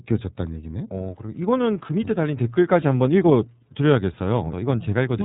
느껴졌다는 얘기네요. 어, 그리고 이거는 그 밑에 달린 댓글까지 한번 읽어 드려야겠어요. 이건 제가